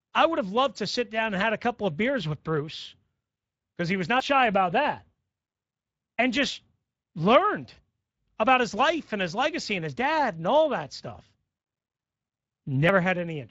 I would have loved to sit down and had a couple of beers with Bruce because he was not shy about that and just learned about his life and his legacy and his dad and all that stuff. Never had any